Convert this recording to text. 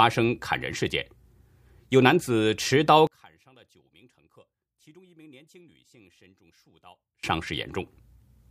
发生砍人事件，有男子持刀砍伤了九名乘客，其中一名年轻女性身中数刀，伤势严重。